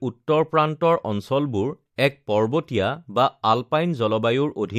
উত্তৰ প্ৰান্তৰ অঞ্চলবোৰ এক পৰ্বতীয়া বা আলপাইন জলবায়ুৰ অধীন৷